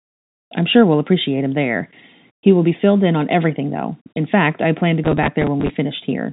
I'm sure we'll appreciate him there. He will be filled in on everything, though. In fact, I plan to go back there when we finished here.